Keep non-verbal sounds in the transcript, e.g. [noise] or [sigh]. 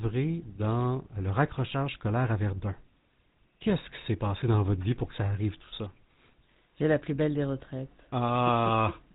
œuvrez dans le raccrochage scolaire à Verdun. Qu'est-ce qui s'est passé dans votre vie pour que ça arrive tout ça? J'ai la plus belle des retraites. Ah! [laughs]